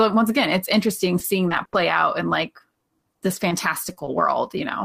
once again, it's interesting seeing that play out in like this fantastical world. You know